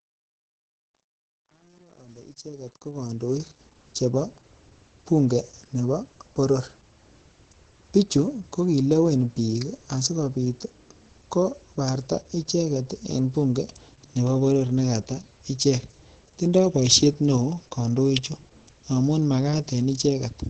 che ogere en ireyu ogere ole icheket ko kandoik chebo bunge nebo boror, bichu ko kilewen bik asi kobarta icheget en bunge nebo boror ne kata icheget tinye boishet neoo kandoichu amun magat en icheget